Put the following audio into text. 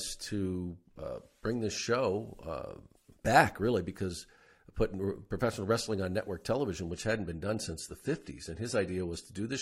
to uh, bring the show uh, back, really, because putting professional wrestling on network television, which hadn't been done since the 50s. And his idea was to do the